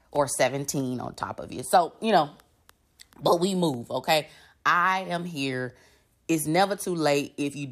or 17 on top of you. So, you know, but we move, okay? I am here. It's never too late if you